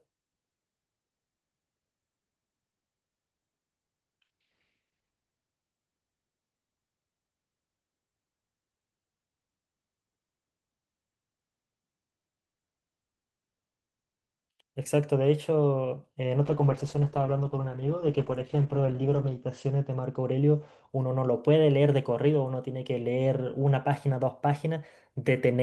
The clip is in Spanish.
Exacto, de hecho, en otra conversación estaba hablando con un amigo de que, por ejemplo, el libro Meditaciones de Marco Aurelio, uno no lo puede leer de corrido, uno tiene que leer una página, dos páginas, detenerse,